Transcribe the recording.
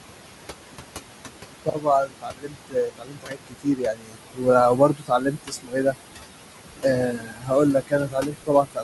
طبعا اتعلمت اتعلمت حاجات كتير يعني وبرضه اتعلمت اسمه ايه ده أه هقول لك انا اتعلمت طبعا في